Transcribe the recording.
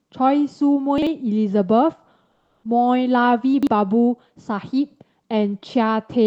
Choy Su Moi Elizabeth Moulavi Babu Sahib and Chia Thye